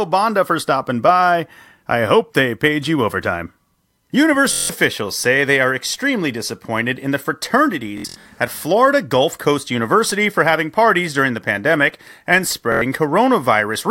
Bonda for stopping by. I hope they paid you overtime. University officials say they are extremely disappointed in the fraternities at Florida Gulf Coast University for having parties during the pandemic and spreading coronavirus.